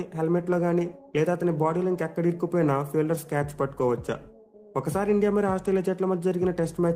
హెల్మెట్లో కానీ లేదా అతని బాడీలో ఇంకెక్కడ ఇరుక్కుపోయినా ఫీల్డర్స్ క్యాచ్ పట్టుకోవచ్చా ఒకసారి ఇండియా మరి ఆస్ట్రేలియా జట్ల మధ్య జరిగిన టెస్ట్